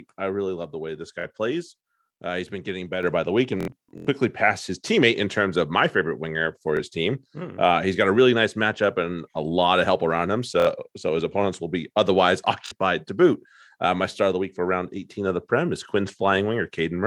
I really love the way this guy plays. Uh, he's been getting better by the week and quickly passed his teammate in terms of my favorite winger for his team. Mm. Uh, he's got a really nice matchup and a lot of help around him, so so his opponents will be otherwise occupied to boot. Uh, my star of the week for round 18 of the Prem is Quinn's flying winger, Cadan